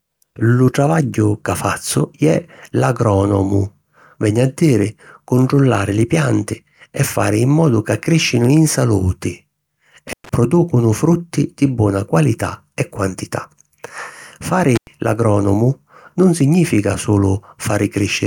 Lu travagghiu ca fazzu iu è l’agrònomu, veni a diri cuntrullari li pianti e fari in modu ca crìscinu in saluti e prodùcunu frutti di bona qualità e quantità. Fari l’agrònomu nun signìfica sulu fari crìsciri